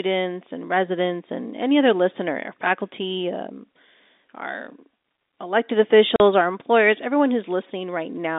students and residents and any other listener, our faculty, um, our elected officials, our employers, everyone who's listening right